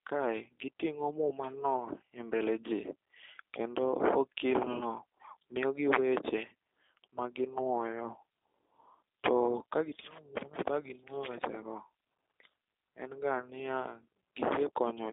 kae, giting'o mumano e mbele jii kendo okilno miyogi weche maginuoyo. To kagiting'o mumano ba ginuoyo wechego enganiya giyie konyo